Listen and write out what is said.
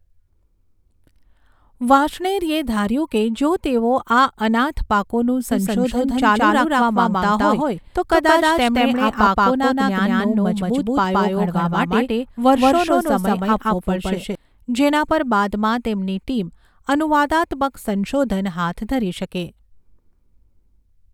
વાર્ષ્ણેયે ધાર્યું કે જો તેઓ આ 'અનાથ પાકો'નું સંશોધન ચાલુ રાખવા માંગતા હોય તો કદાચ તેમણે આ પાકોના જ્ઞાનનો મજબૂત પાયો ઘડવા માટે વર્ષોનો સમય આપવો પડશે, જેના પર બાદમાં તેમની ટીમ અનુવાદાત્મક સંશોધન હાથ ધરી શકે.